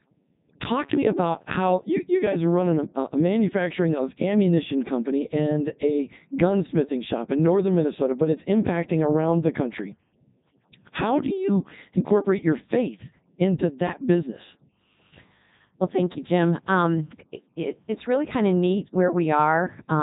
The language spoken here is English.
Talk to me about how you, you guys are running a, a manufacturing of ammunition company and a gunsmithing shop in northern Minnesota, but it's impacting around the country. How do you incorporate your faith into that business? Well, thank you, Jim. Um, it, it's really kind of neat where we are.